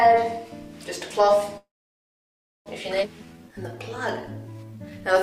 pad, just a cloth if you need and the plug. Now the